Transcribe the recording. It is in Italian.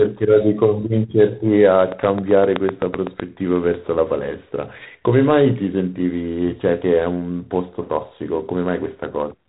cercherò di convincerti a cambiare questa prospettiva verso la palestra. Come mai ti sentivi, cioè, che è un posto tossico? Come mai questa cosa?